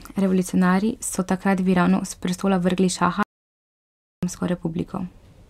Revolucionarji so takrat v Iranu s prestola vrgli šaha islamsko republiko.